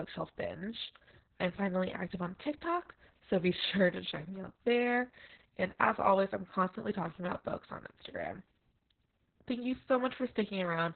bookshelf binge. I'm finally active on TikTok, so be sure to check me out there. And as always, I'm constantly talking about books on Instagram. Thank you so much for sticking around